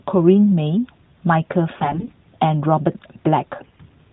Corrinne May Michael Fam and Robert Black